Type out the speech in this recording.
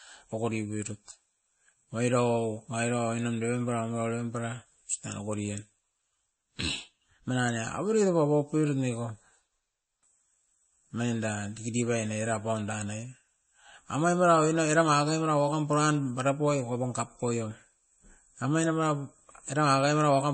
okori beirut airau aira oinan berem bera nou nimpara, ostan okori en. Mera nia avori diva okoirit neko, omainda kiki divai nerapaun danai amai para oin na eram akain mera okom puran barapoi akovongkap poio, amain apaup era ka mera wakam